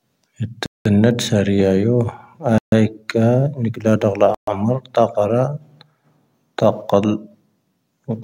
ⴰⴷⵉⵏ ⵏⴰⴷⵙⵀⴰⵔⵉ ⴰⵢo ⴰⵉⴽⴰ ⵏⵉⴽⵍⴰ ⴷⴰ ⴳⵍⴰ ⴰⵎⴰⵔ ⵜⴰⵇⴰⵔⴰ ⵜⴰⵇⴰⵍ